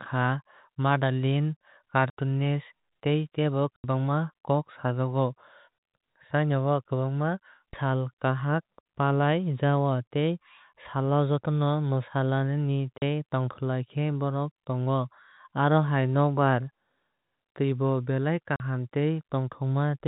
ongkha mandarine cantonese tei tebo kwabangma kok sajago. China o kwbanma sal kaham palai jago tei o salo jotono mwsali tei tongthoklai khe borok tongo. Aroni nokbar twuibar belai kaham tei tongthokma